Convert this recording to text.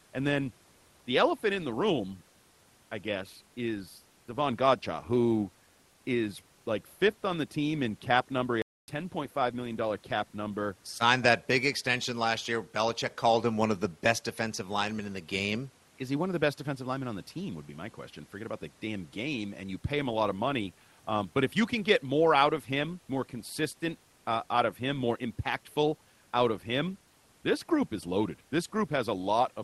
And then the elephant in the room, I guess, is Davon Godchaux, who is like fifth on the team in cap number. He $10.5 million cap number. Signed that big extension last year. Belichick called him one of the best defensive linemen in the game. Is he one of the best defensive linemen on the team? Would be my question. Forget about the damn game, and you pay him a lot of money. Um, but if you can get more out of him, more consistent uh, out of him, more impactful out of him, this group is loaded. This group has a lot of